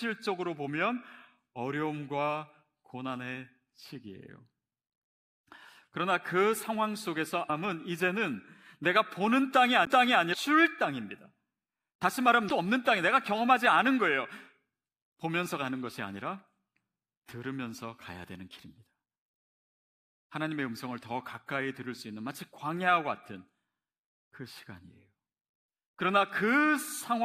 현실적으로 보면 어려움과 고난의 시기예요. 그러나 그 상황 속에서 아브라함은 이제는 내가 보는 땅이 아니라 보여줄 땅입니다. 다시 말하면 없는 땅이 내가 경험하지 않은 거예요. 보면서 가는 것이 아니라 들으면서 가야 되는 길입니다. 하나님의 음성을 더 가까이 들을 수 있는 마치 광야와 같은 그 시간이에요. 그러나 그 상황